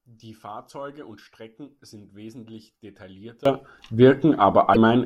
Die Fahrzeuge und Strecken sind wesentlich detaillierter, wirken aber allgemein